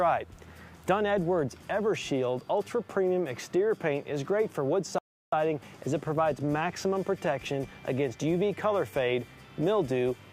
dried. Dunn Edwards EverShield Ultra Premium Exterior Paint is great for wood siding as it provides maximum protection against UV color fade, mildew,